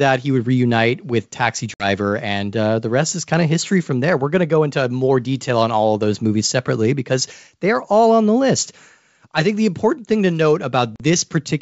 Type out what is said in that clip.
that, he would reunite with Taxi Driver, and uh, the rest is kind of history from there. We're going to go into more detail on all of those movies separately because they are all on the list. I think the important thing to note about this particular